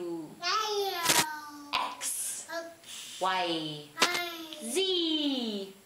Y. I. Z.